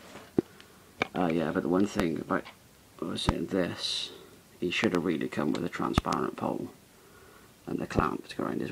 Uh, yeah, but the one thing about i were saying this, he should have really come with a transparent pole and the clamp to go around his